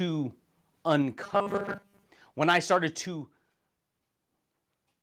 to uncover when I started to